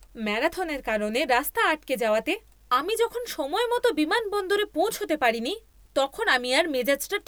ম্যারাথনের কারণে রাস্তা আটকে যাওয়াতে আমি যখন সময়মতো বিমানবন্দরে পৌঁছাতে পারিনি তখন আমি আর মেজাজটা